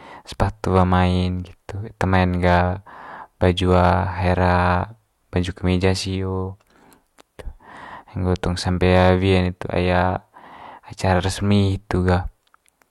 sepatu wa mai'n, eta mai'n ga baju haer baju kemeja sio ai nggo tong sampe wie nitu ai acara resmi hitu ga